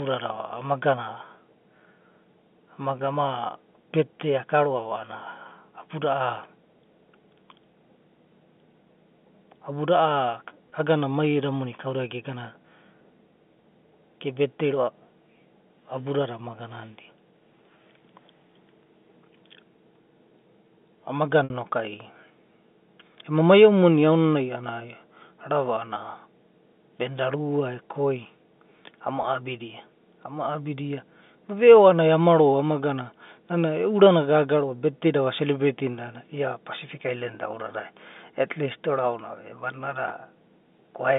abudada va gana rida. ama gana. ama gana ama betdei aka roa’va a’anana abuda a’a. abuda a’a iagana maii edam oni kamdada gegana, ge betdei roa’va anudada ama gana nida. ama gana noku ai. ema mai e’u moni aonanai a’nanana a’va’va banh da rua ekoi ama abidea. ema veo a’anana ai ama vo ama gana. nana e’u urana gaga betdei da va selebretinda a’anana ia pasifik ailen da ao dadai, at least a’anana ora saonava a’adada goaega